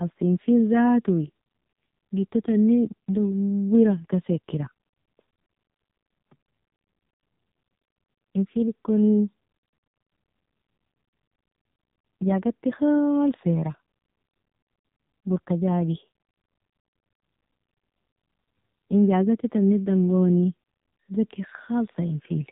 asi enfili zatoi jita tani dawira gasikera, enfilikoni jagati khalsera gorkajagi enjagati tanidan goni zekie khalsa enfili